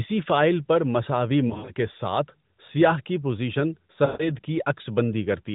اسی فائل پر مساوی مہر کے ساتھ، سیاہ کی پوزیشن سفید کی عکس بندی کرتی